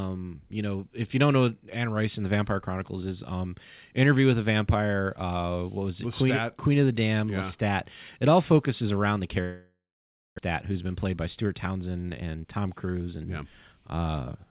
Um, you know, if you don't know Anne Rice and the Vampire Chronicles is um, Interview with a Vampire. Uh, what was it? Queen, Queen of the Dam. Yeah. Lestat. It all focuses around the character Lestat, who's been played by Stuart Townsend and Tom Cruise and. Yeah. Uh,